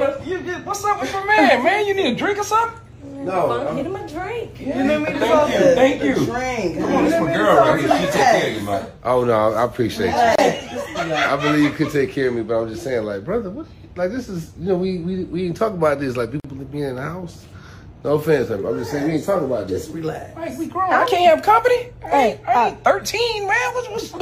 You, you, what's up with your man, man? You need a drink or something? No. Get him a drink. Yeah. You let me Thank you. The, Thank you. Drink. Come on, this my girl right here. She take care of you, man. Oh, no. I appreciate you. I believe you could take care of me, but I'm just saying, like, brother, what? Like, this is, you know, we, we, we didn't talk about this. Like, people being in the house. No offense, I'm just saying we ain't talking about this. Just relax. Right, we grown. I can't have company. Hey, I am uh, 13, man. What's what's